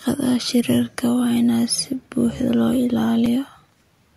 shirarka waa in si buuxda loo ilaaliyaa.